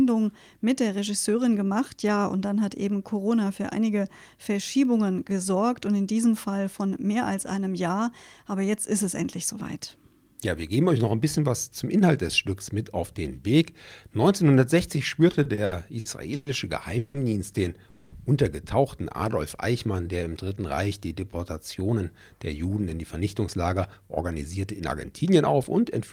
mit der Regisseurin gemacht. Ja, und dann hat eben Corona für einige Verschiebungen gesorgt und in diesem Fall von mehr als einem Jahr. Aber jetzt ist es endlich soweit. Ja, wir geben euch noch ein bisschen was zum Inhalt des Stücks mit auf den Weg. 1960 spürte der israelische Geheimdienst den untergetauchten Adolf Eichmann, der im Dritten Reich die Deportationen der Juden in die Vernichtungslager organisierte, in Argentinien auf und entführte